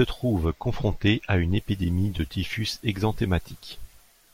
trouve confronté à une épidémie de typhus exanthématique.